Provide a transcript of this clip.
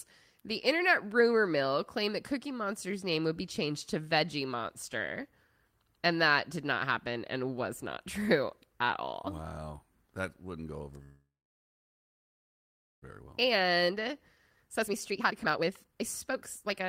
the internet rumor mill claimed that Cookie Monster's name would be changed to Veggie Monster. And that did not happen and was not true at all. Wow. That wouldn't go over very well. And Sesame Street had to come out with a spokes, like a,